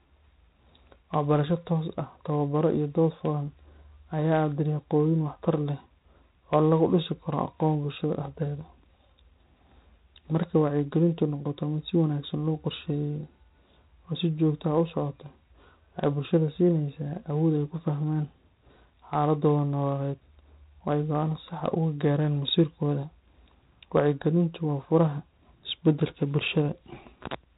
Waxbarasho toos ah, tababaro iyo dood furan ayaa ah dariiqooyin waxtar leh oo lagu dhisi karo aqoon bulshada dhexdeeda. Marka wacyigelintu noqoto mid si wanaagsan loo qorsheeyay oo si joogto ah u socota, waxay bulshada siinaysaa awood ay ku fahmaan xaaladooda nololeed oo ay go’aanno sax ah uga gaaraan masiirkooda. Wacyigelintu waa furaha isbeddelka bulshada.